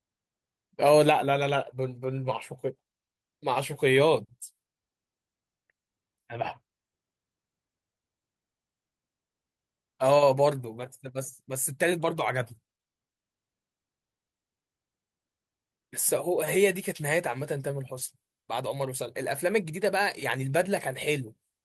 اه لا لا لا لا بن بن معشوقي معشوقيات أنا بحب- اه برضه بس بس بس التالت برضه عجبني بس هو هي دي كانت نهايه عامه تامر حسني بعد عمر وسلمى الافلام الجديده بقى يعني البدله كان حلو